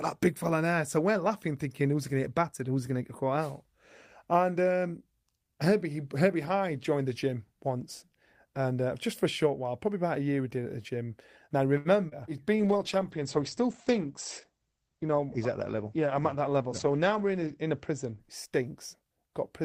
that big fella there." So we're laughing, thinking, "Who's going to get battered? Who's going to get caught out?" And um, Herbie Herbie Hide joined the gym once, and uh, just for a short while, probably about a year, we did at the gym. Now remember, he's been world champion, so he still thinks, you know, he's at that level. Yeah, I'm yeah. at that level. Yeah. So now we're in a, in a prison. It stinks got